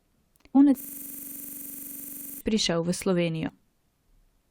Konec prišel v Slovenijo.